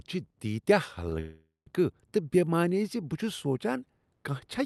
چھ تیٖتیاہ ہلكہٕ تہٕ بےٚ معنے ز بہٕ چھس سونٛچان کانٛہہ چھا